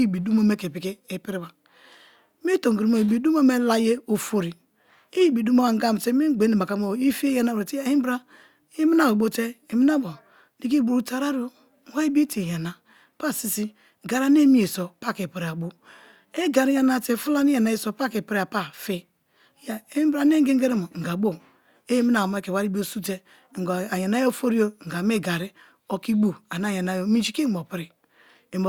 ibi dumo me ke ipiriba. Mi tomi kirime ibi dumo ihe lage ofori i ibidumo anga te mingba enebaka me bo i fiye yana-a be-e ya inbia iminabo bote iminabo diki biwu i tarie-o wari boo i tie yana pasisi gari ane emi ye pa ke i piri a bu i gari yana-a te fulo ane emi ye so pa ke ipiri a pa fi. Ya imbra me ingegeri mo inga bo i iminabo me ke wari bio sute ingwa ayana ye ofori-o igwa me gari oki bu, ani anyanaye minji ke inbo prinbo